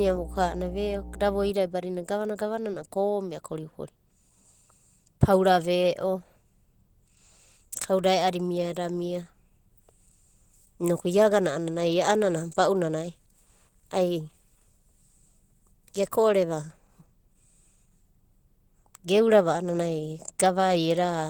voka a'ana da voidai gavana gavanana kome'a korikori. Paura ve'o kauda ae'adi mia eda mia inoku ia agana ai a'anana ba'unanai ai geko'oreva geura a'anana ai gavai eda